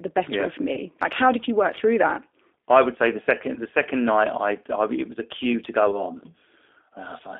the better yeah. of me? Like, how did you work through that? I would say the second the second night, I, I it was a cue to go on, and I was like,